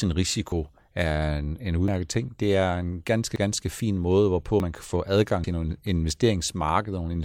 sin risiko, er en, en udmærket ting. Det er en ganske, ganske fin måde, hvorpå man kan få adgang til nogle investeringsmarkeder, nogle